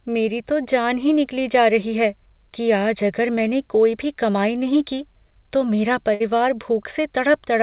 मेरी तो जान ही निकली जा रही है कि आज अगर मैंने कोई भी कमाई नहीं की, तो मेरा परिवार भूख से तड़प